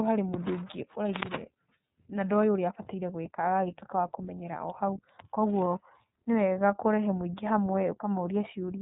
harĩ mũndũ ũngĩ ũraiguire, na ndoĩ ũrĩa abataire gwĩka agagĩtuĩka wa kũmenyera oro hau. Kwogwo nĩ wega kũrehe mũingĩ hamwe ũkamoria ciũria,